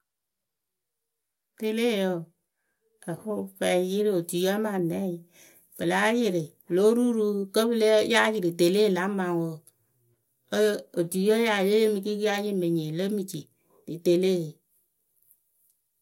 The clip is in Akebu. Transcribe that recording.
Teleyǝ wǝǝ pɨ láa yɩrɩ wɨ lóo ru rɨ kǝ́ pɨ lǝǝ yáa yɩrɩ tele la ŋ maŋ wǝ kǝ otuie yaa yee yeemɨ kɩɩkɩ a nyɨŋ mɨ nyɩŋ yɨ le mɨ ci rɨ tele.